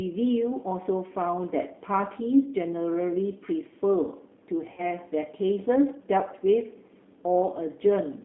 review also found that parties generally preferred to have their cases dealt with or